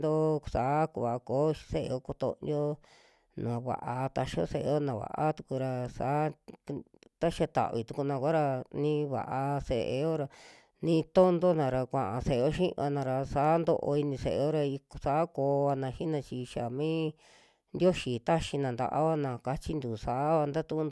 saa kuva koo xii se'eo kutonio nu va'a taxio se'eo, na va'a tukura ki- k taxa tavi tukuna kua'ra ni va'a se'eo ra, ni tonto'na ra kuaa se'eo xivana ra saa ntoo ini se'eo ra, saa koovana xina chi xaa mi ntioxi taxina ntaavana kachintu saava tatuuntu